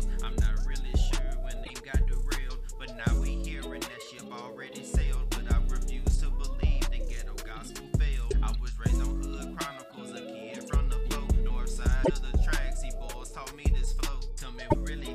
I'm not really sure when got derailed. But now we hearing that ship already sailed. But I refuse to believe the ghetto gospel failed.